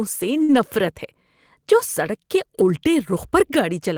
سے نفرت ہے جو سڑک کے الٹے رخ پر گاڑی